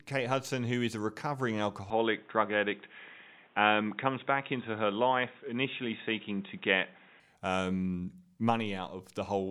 Kate Hudson, who is a recovering alcoholic, drug addict, um, comes back into her life, initially seeking to get um, money out of the whole